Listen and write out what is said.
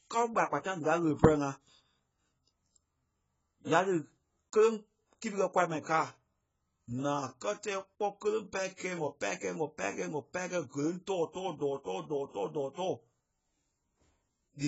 kâloŋ kpaya kpaya ta ni díkaa ɣele pɛrɛ ŋá ya dí- kéleŋ- kípi kɛ́ waai mai kaa naa kɛ́tɛi kpɔ́ kéleŋ pâi kɛ́ɛ, ŋɔ pâi kɛ́ɛ, ŋɔ pâi kɛ́ɛ, ŋɔ pâi kɛ́ɛ, ŋɔ pâi kɛ́ɛ, dɔ̂ɔ tɔ̂ɔ, dɔ̂ɔ tɔ̂ɔ, dɔ̂ɔ tɔ̂ɔ, dɔ̂ɔ tɔ̂ɔ, lii